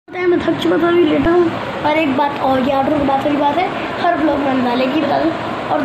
कुछ मतलब लेटर हूँ और एक बात और ये आर्डर की बात वाली बात है हर ब्लॉग में डाले की बता दूँ और